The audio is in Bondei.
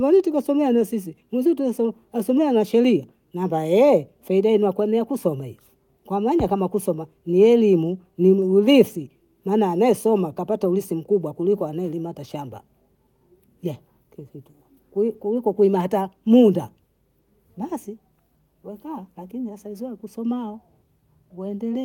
kuna mtu kasomea na sisi na zutu hiso alisomea uanasheria, namba faida inakuwa niakusome, kwa mlanga kama kusoma, ni elimu ni urithi, maana anayesoma kapata urithi mkubwa kuliko anaelima hata shamba kuliko kulima hata munda, basi wakaa lakini hasa wizu wangu kusomaa, waendelea,